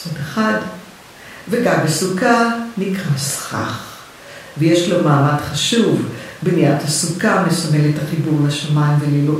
אחד, וגג הסוכה נקרא סכך. ויש לו מעמד חשוב, בניית הסוכה מסמל את החיבור לשמיים ולאלוהים,